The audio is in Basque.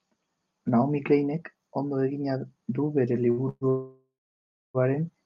Naomi Kleinek ondo egina du bere liburuaren